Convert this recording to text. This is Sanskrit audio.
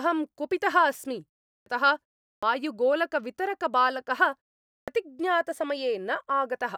अहं कुपितः अस्मि यतः वायुगोलकवितरकबालकः प्रतिज्ञातसमये न आगतः।